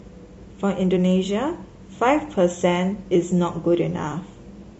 for Indonesia five per cent is not good enough